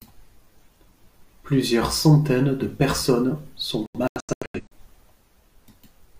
Plusieurs centaines de personnes sont massacrées.